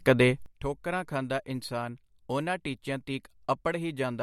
ਕਦੇ ਠੋਕਰਾਂ ਖਾਂਦਾ ਇਨਸਾਨ ਉਹਨਾਂ ਟੀਚਿਆਂ ਤੀਕ ਅਪੜ ਹੀ ਜਾਂਦਾ